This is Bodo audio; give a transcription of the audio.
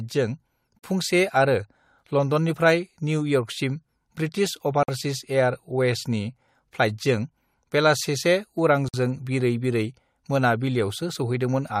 फ्लाइटजोंफुंसे आरो लन्दननिफ्राय निउ इयर्कसिम बृटिस अभारसिस एयार अवेसनि फ्लाइटजों बेलासिसे उरांजों बिरै बिरै मोना बिलियावसो सौहैदोंमोन